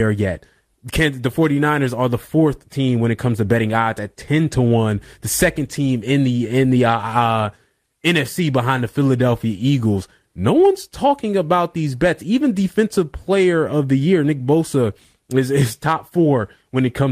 there yet. the 49ers are the fourth team when it comes to betting odds at 10 to 1, the second team in the in the uh, uh NFC behind the Philadelphia Eagles. No one's talking about these bets. Even defensive player of the year, Nick Bosa, is, is top four when it comes